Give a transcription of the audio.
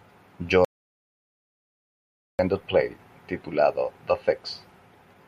Jordan extended play titulado "The Fix".